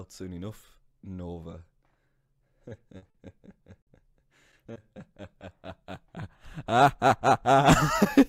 out soon enough, Nova.